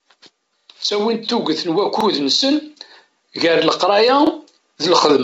Ttawin-d tuget n wakud-nsen gar leqraya d lxedma.